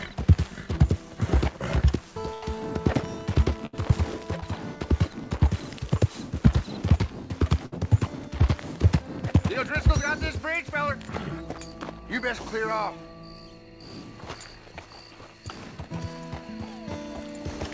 O'Driscoll's got this bridge, feller. You best clear off.